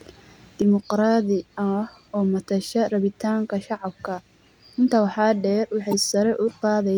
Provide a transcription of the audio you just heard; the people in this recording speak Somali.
demoqraadi ah oo matasha rabitaanka shacabka ,intaa waxaa dheer waxeey sare u